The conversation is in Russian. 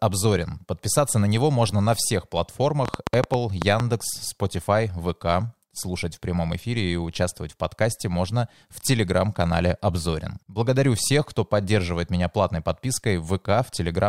«Обзорин». Подписаться на него можно на всех платформах Apple, Яндекс, Spotify, ВК, Слушать в прямом эфире и участвовать в подкасте можно в телеграм-канале Обзорин. Благодарю всех, кто поддерживает меня платной подпиской в ВК, в Телеграм